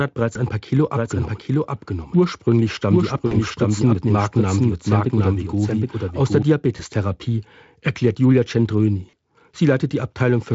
hat bereits ein paar Kilo abgenommen. Ursprünglich stammen die Abnehmspritzen mit Markennamen wie Ozempic oder Vegovi aus der Diabetestherapie, erklärt Julia Cendröni. Sie leitet die Abteilung für